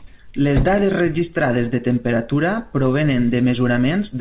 Les dades registrades de temperatura provenen de mesuraments